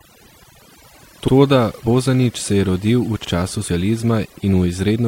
Toda Bozanić se je rodil v času socializma in v izredno